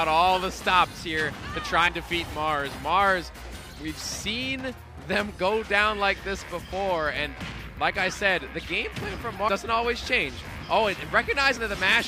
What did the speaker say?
all the stops here to try and defeat Mars. Mars, we've seen them go down like this before, and like I said, the game plan from Mars doesn't always change. Oh, and recognizing that the mash